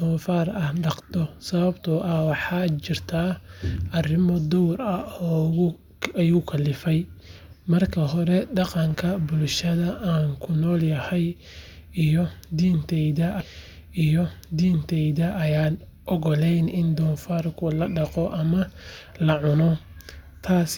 doofaar ah dhaqdo sababtoo ah waxaa jirta arrimo dhowr ah oo igu kallifay. Marka hore dhaqanka bulshada aan ku noolahay iyo diinteyda ayaan ogolayn in doofaarka la dhaqo ama la cuno, taasina